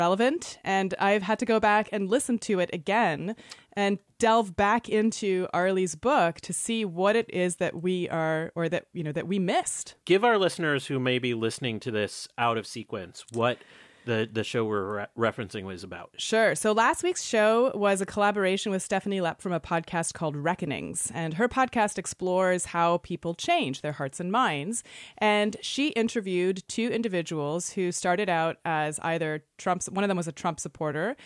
relevant. And I've had to go back and listen to it again and delve back into Arlie's book to see what it is that we are or that you know that we missed. Give our listeners who may be listening to this out of sequence what the the show we're re- referencing was about. Sure. So last week's show was a collaboration with Stephanie Lepp from a podcast called Reckonings, and her podcast explores how people change their hearts and minds. And she interviewed two individuals who started out as either Trump's one of them was a Trump supporter,